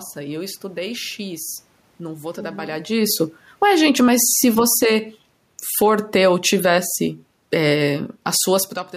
nossa, eu estudei X, não vou uhum. trabalhar uhum. disso? Ué, gente, mas se você for ter ou tivesse é, as suas próprias